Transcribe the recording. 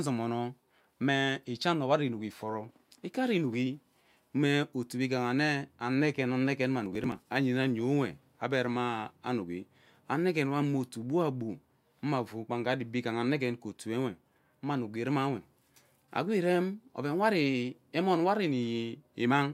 nzomono mee eche ano ebe ari iwukhi mee atuo we ighana mme aneghea negen mme anuki ruya anyina onye uwe ebe ruma anuki amegen gbe anne otuo gbwoa gbo mme avuu kpan ngee ari ebe ighen anegen ke otuo nwe mme aunki ruma nwe agwee irem orenwe ari ee emon wari ee immang